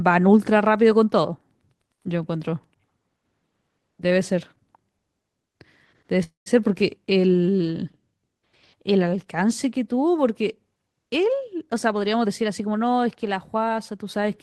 van ultra rápido con todo. Yo encuentro. Debe ser. Debe ser porque el, el alcance que tuvo, porque él, o sea, podríamos decir así como, no, es que la Juaza, tú sabes